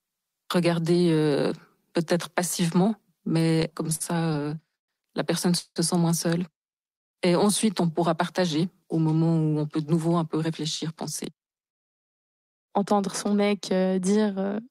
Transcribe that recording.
Regarder peut-être passivement, mais comme ça, la personne se sent moins seule. Et ensuite, on pourra partager au moment où on peut de nouveau un peu réfléchir, penser entendre son mec euh, dire euh,